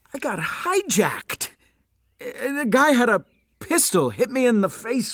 I got hijacked. Uh, the guy had a pistol, hit me in the face